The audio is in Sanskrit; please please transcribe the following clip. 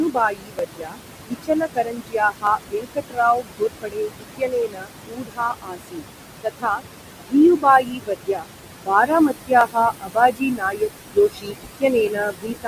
अनुबायी वर्या इचलकरञ्ज्याः वेङ्कट्राव् घोर्पडे इत्यनेन ऊढा आसीत् तथा भीयुबायी वर्या बारामत्याः अबाजि नायक् जोशी इत्यनेन व्रीता